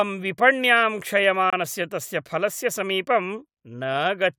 विपण्यां क्षयमानस्य तस्य फलस्य समीपं न